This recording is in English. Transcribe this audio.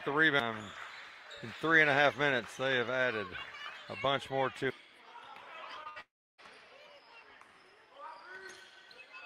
the rebound. In three and a half minutes, they have added a bunch more to